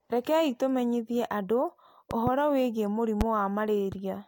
Rekei tũmenyithie andũ ũhoro wĩgiĩ mũrimũ wa malaria.